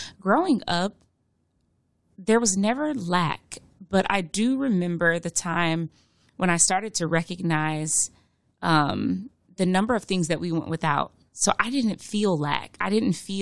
growing up, there was never lack, but I do remember the time when I started to recognize um, the number of things that we went without. So I didn't feel lack. I didn't